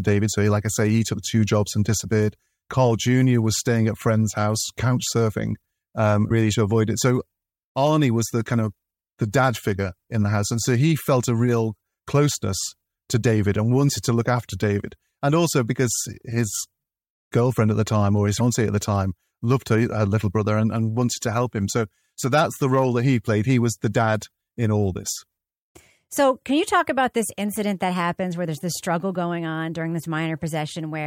David. So, he, like I say, he took two jobs and disappeared. Carl Junior was staying at friend's house, couch surfing, um, really to avoid it. So, Arnie was the kind of the dad figure in the house, and so he felt a real closeness to David and wanted to look after David, and also because his girlfriend at the time or his fiance at the time loved her, her little brother and, and wanted to help him. So, so that's the role that he played. He was the dad in all this. So, can you talk about this incident that happens where there's this struggle going on during this minor possession